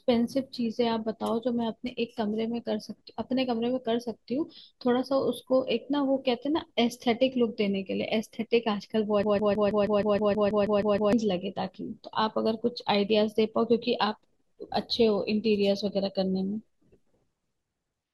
inexpensive चीजें आप बताओ जो मैं अपने एक कमरे में कर सकती अपने कमरे में कर सकती हूँ थोड़ा सा उसको एक ना वो कहते हैं ना एस्थेटिक लुक देने के लिए एस्थेटिक आजकल बहुत चेंज लगे ताकि तो आप अगर कुछ आइडियाज दे पाओ क्योंकि आप अच्छे हो इंटीरियर्स वगैरह करने में